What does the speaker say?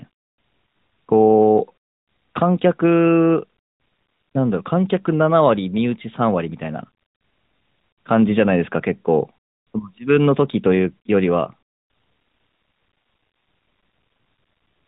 ね。こう、観客、なんだろう、観客7割、身内3割みたいな感じじゃないですか、結構。その自分の時というよりは、